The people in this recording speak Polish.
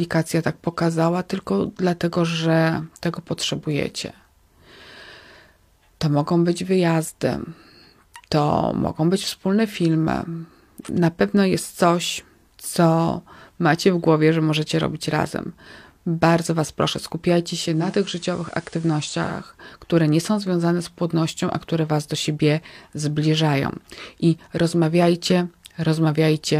aplikacja tak pokazała, tylko dlatego, że tego potrzebujecie. To mogą być wyjazdy, to mogą być wspólne filmy. Na pewno jest coś, co macie w głowie, że możecie robić razem. Bardzo Was proszę, skupiajcie się na tych życiowych aktywnościach, które nie są związane z płodnością, a które Was do siebie zbliżają. I rozmawiajcie rozmawiajcie